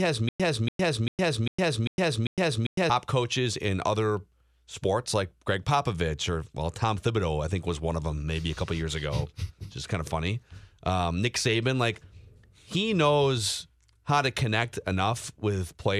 top coaches in other sports like Gregg Popovich or well Tom Thibodeau I think was one of them maybe a couple years ago, which is kind of funny. Um, Nick Saban like he knows how to connect enough with